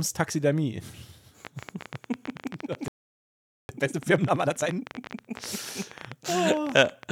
Taxidermie. der beste Firmenname aller Zeiten. Oh. ja.